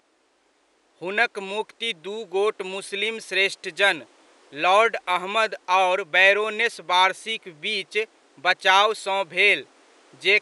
हुनक मुक्ति दू गोट मुस्लिम श्रेष्ठ जन, लॉर्ड अहमद आओर बैरोनेस वारसीक बीच बचावसँ भेल, जे